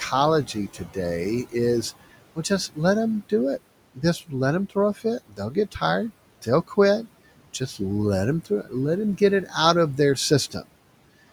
psychology today is well, just let them do it. Just let them throw a fit. They'll get tired. They'll quit. Just let them throw. It. Let them get it out of their system.